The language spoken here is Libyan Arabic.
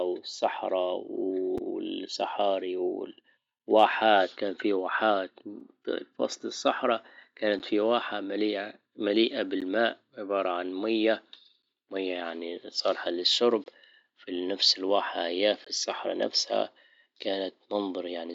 والصحراء و الـ الصحاري و الـ واحات كان في واحات وسط الصحرا كان في واحة مليئة- مليئة بالماء عبارة عن مية- مية يعني صالحة للشرب في نفس الواحة اياه في الصحراء نفسها كانت منظر يعني